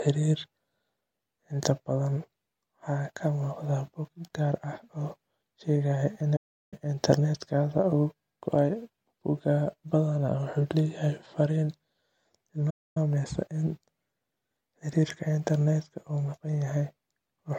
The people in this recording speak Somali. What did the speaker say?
xiriir, inta badan waxaa kuu muuqda bog gaar ah oo kuu sheegaya in internetkaaga uu go'ay. Boggan badanaa wuxuu leeyahay fariin tilmaamaysa in xiriirka internetka uu maqan yahay,